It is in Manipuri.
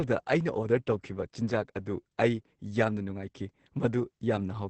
ꯑꯩꯅ ꯑꯣꯔꯗꯔ ꯇꯧꯈꯤꯕ ꯆꯤꯟꯖꯥꯛ ꯑꯗꯨ ꯑꯩ ꯌꯥꯝꯅ ꯅꯨꯡꯉꯥꯏꯈꯤ꯫ ꯃꯗꯨ ꯌꯥꯝꯅ